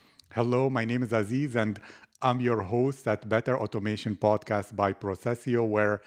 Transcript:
Hello, my name is Aziz, and I'm your host at Better Automation Podcast by Procesio, where